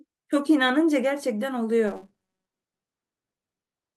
çok inanınca gerçekten oluyor.